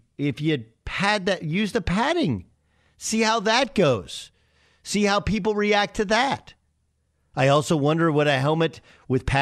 if you pad that. Use the padding. See how that goes. See how people react to that. I also wonder what a helmet with